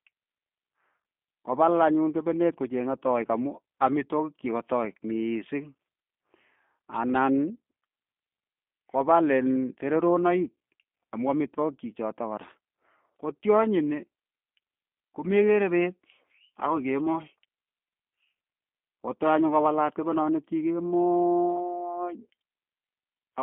ko pal anyun kepenet kochengei taik amu amitwogik chiik ko taik miising, anan ko paal iin sereronaik amu amitwogik chiik chotok kora, ko tyonyi ni ko me keere peet, akoi kemoi, ko tai anyun kopalaat kepenoniik chiik kemoiiii